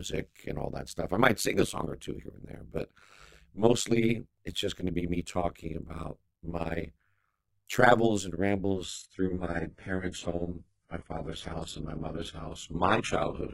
music and all that stuff. I might sing a song or two here and there, but mostly it's just going to be me talking about my travels and rambles through my parents' home, my father's house, and my mother's house, my childhood